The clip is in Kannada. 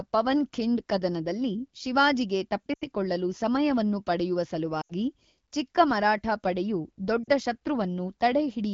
ಪವನ್ ಖಿಂಡ್ ಕದನದಲ್ಲಿ, ಶಿವಾಜಿಗೆ ತಪ್ಪಿಸಿಕೊಳ್ಳಲು ಸಮಯವನ್ನು ಪಡೆಯವ ಸಲುವಾಗಿ ಚಿಕ್ಕ ಮರಾಠ ಪಡೆಯು ದೊಡ್ಡ ಶತ್ರುವನ್ನು ತಡೆಹಿಡಿಯಿತು.